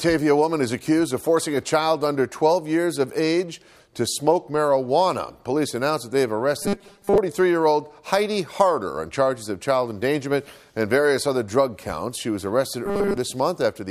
Batavia woman is accused of forcing a child under 12 years of age to smoke marijuana. Police announced that they have arrested 43-year-old Heidi Harder on charges of child endangerment and various other drug counts. She was arrested earlier this month after the